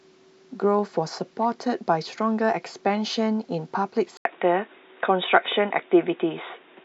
growth was supported by stronger expansion in public sector construction activities